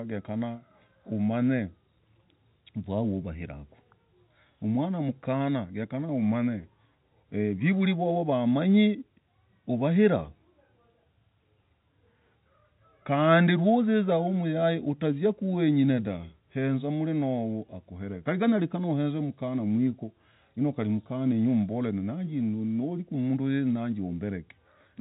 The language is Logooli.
genyekana umanye vuaa uravairaku mwana mkanah gekanah umanye ee vivurii umanyii uvairah m kandii nauzizah mmoyai unkaziku weng'in dahv hezaa mlina hohoo akushil kali gayenyekana uiz mkanah mwikoo noo kali mkanah hinyuu umbol nyenyajii mnduu univerek